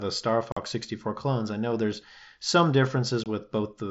a Star Fox 64 clones. I know there's some differences with both the